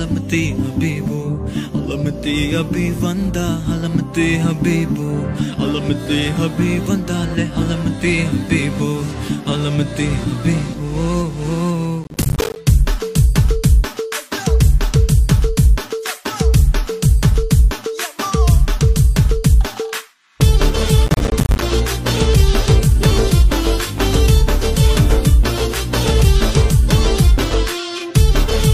علمتي حبيبو علمتي حبيب وندا حبيبو علمتي حبيب دالي علمتي حبيبو علمتي حبيبو